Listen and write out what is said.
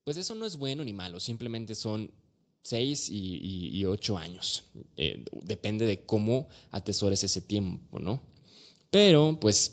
pues eso no es bueno ni malo, simplemente son seis y, ocho años. Eh, depende de cómo atesores ese tiempo, ¿no? Pero pues